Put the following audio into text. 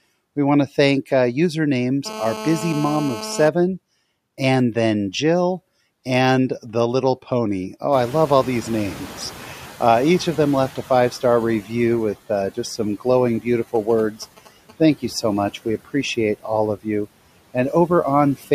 we want to thank uh, usernames Our Busy Mom of Seven, and then Jill, and The Little Pony. Oh, I love all these names. Uh, each of them left a five star review with uh, just some glowing, beautiful words. Thank you so much. We appreciate all of you. And over on